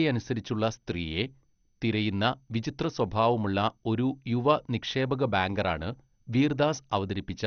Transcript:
പട്ടികയനുസരിച്ചുള്ള സ്ത്രീയെ, തിരയുന്ന വിചിത്രസ്വഭാവമുള്ള ഒരു യുവ നിക്ഷേപക ബാങ്കറാണ് വീർ ദാസ് അവതരിപ്പിച്ച